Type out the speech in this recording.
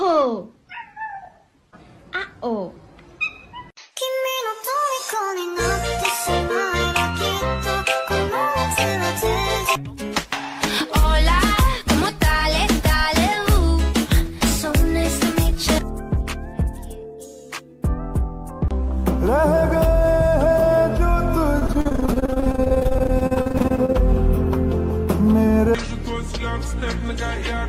Yoo-hoo! Uh-oh! रह गए जो तुझ में मेरे